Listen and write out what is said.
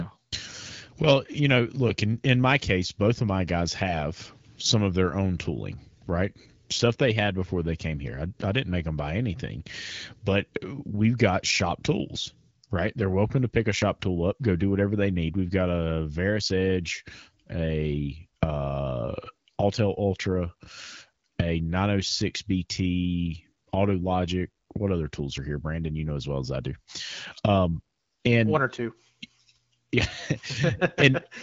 Well, you know, look in in my case, both of my guys have some of their own tooling, right? stuff they had before they came here. I, I didn't make them buy anything, but we've got shop tools, right? They're welcome to pick a shop tool up, go do whatever they need. We've got a Verus Edge, a uh, Autel Ultra, a 906 BT, Autologic. What other tools are here, Brandon? You know as well as I do. Um, and one or two. Yeah, and